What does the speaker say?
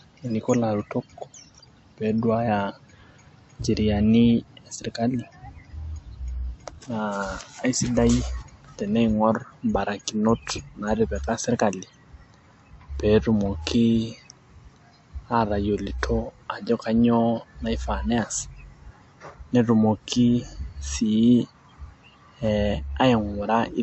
eniko ilaturok pee eduaya incheriani e serkali, naa kaisidai teneing'oro imbarakinot natipika serkali, pee etumoki atayiolito aajo kanyio naifaa nias, netimoki sii aing'ura